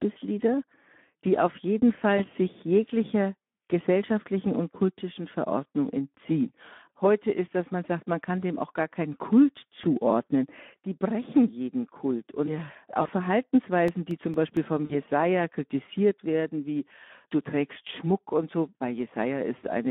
Liebeslieder, die auf jeden Fall sich jeglicher gesellschaftlichen und kultischen Verordnung entziehen. Heute ist, dass man sagt, man kann dem auch gar keinen Kult zuordnen. Die brechen jeden Kult und ja. auch Verhaltensweisen, die zum Beispiel vom Jesaja kritisiert werden, wie du trägst Schmuck und so. Bei Jesaja ist eine,